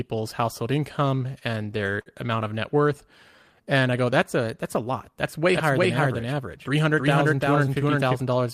people's household income and their amount of net worth. And I go, that's a that's a lot. That's way higher than average. $300,000, $250,000